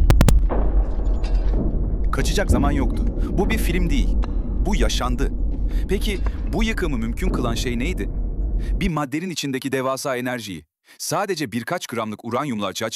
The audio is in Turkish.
Kaçacak zaman yoktu. Bu bir film değil. Bu yaşandı. Peki bu yıkımı mümkün kılan şey neydi? Bir maddenin içindeki devasa enerjiyi sadece birkaç gramlık uranyumla açığa